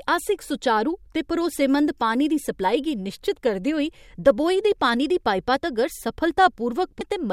अस इक सुचारू ते भरोसेमंद पानी दी सप्लाई गी निश्चत करदे होई दबोई दी पानी दी पाइपा तगर सफलतापूर्वक ते